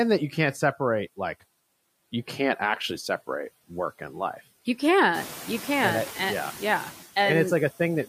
that you can't separate like you can't actually separate work and life. You can't. You can't. yeah. Yeah. And, and, it's like a thing that